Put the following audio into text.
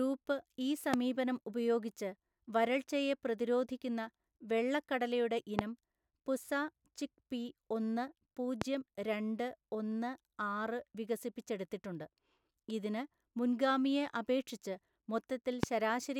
group ഈ സമീപനം ഉപയോഗിച്ച് വരൾച്ചയെ പ്രതിരോധിക്കുന്ന വെള്ളക്കടലയുടെ ഇനം 'പുസ ചിക്ക്പീ ഒന്ന് പൂജ്യം രണ്ട് ഒന്ന്‍ ആറ്' വികസിപ്പിച്ചെടുത്തിട്ടുണ്ട്, ഇതിന് മുൻഗാമിയെ അപേക്ഷിച്ച് മൊത്തത്തിൽ ശരാശരി